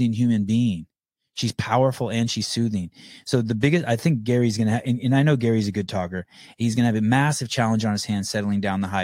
human being she's powerful and she's soothing. So the biggest, I think Gary's gonna, have, and, and I know Gary's a good talker. He's gonna have a massive challenge on his hands settling down the hype.